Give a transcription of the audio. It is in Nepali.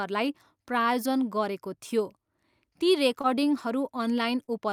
प्रायोजन गरेको थियो, ती रेकर्डिङहरू अनलाइन